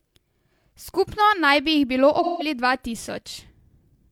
Skupno naj bi jih bilo okoli dva tisoč.